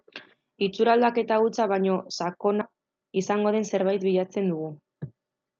Itxura aldaketa hutsa baino sakonagoa izango den zerbait bilatzen dugu.